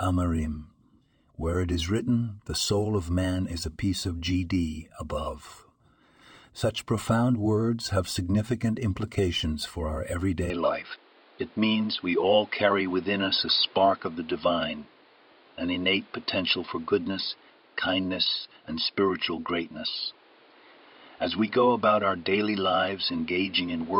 Amarim, where it is written, The soul of man is a piece of G-d above. Such profound words have significant implications for our everyday life. It means we all carry within us a spark of the divine, an innate potential for goodness, kindness, and spiritual greatness. As we go about our daily lives, engaging in